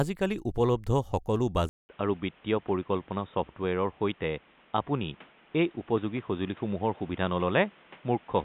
আজিকালি উপলব্ধ সকলো বাজেট আৰু বিত্তীয় পৰিকল্পনা চফ্টৱেৰৰ সৈতে, আপুনি এই উপযোগী সঁজুলিসমূহৰ সুবিধা নল’লে মূৰ্খ